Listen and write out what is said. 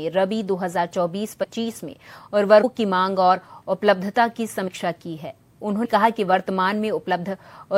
रबी 2024-25 में उर्वरकों की मांग और उपलब्धता की समीक्षा की है उन्होंने कहा कि वर्तमान में उपलब्ध